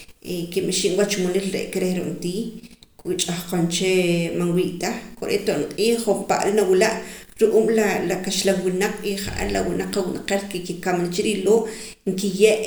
kimixi'm wach munil re'ka ro'ntii wula ch'ahqon cha man wii' ta kore'eet ro'na q'iij jumpa'la nawila' ru'uum la xaklam winaq y ja'ar la winaq qawinaqel ke kikamana chi riij loo'